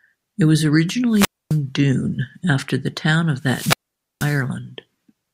It was originally named Doon after the town of Ireland.